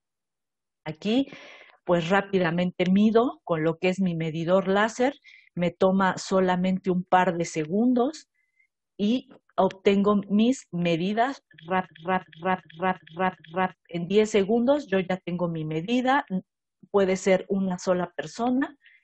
Aquí, pues rápidamente mido con lo que es mi medidor láser, me toma solamente un par de segundos y obtengo mis medidas en 10 segundos yo ya tengo mi medida, puede ser una sola persona,